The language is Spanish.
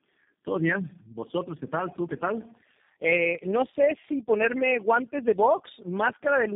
Todo bien. ¿Vosotros qué tal? ¿Tú qué tal? Eh, no sé si ponerme guantes de box, máscara de